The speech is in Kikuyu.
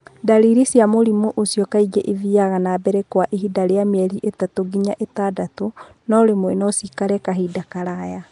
Ndariri cia mũrimũ ũcio kaingĩ ithiaga na mbere kwa ihinda rĩa mĩeri ĩthatũ nginya ĩtandatũ, no rĩmwe no ciĩkare kahinda karaya.